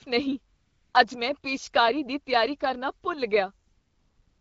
ਨਹੀਂ! ਅੱਜ ਮੈਂ ਪੇਸ਼ਕਾਰੀ ਦੀ ਤਿਆਰੀ ਕਰਨਾ ਭੁੱਲ ਗਿਆ।